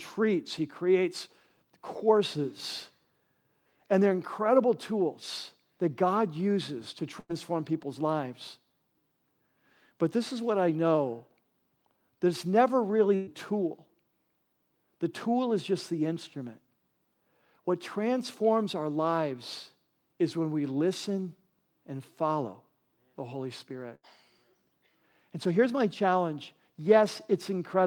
retreats. He creates courses. And they're incredible tools that God uses to transform people's lives. But this is what I know that it's never really the tool, the tool is just the instrument. What transforms our lives is when we listen and follow the Holy Spirit. And so here's my challenge. Yes, it's incredible